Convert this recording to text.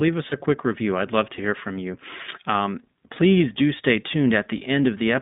leave us a quick review. I'd love to hear from you. Um, please do stay tuned at the end of the